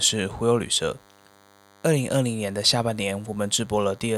是忽悠旅社。二零二零年的下半年，我们直播了第二